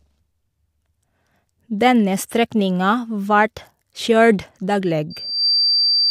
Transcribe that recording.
Denne strekninga vart køyrd dagleg.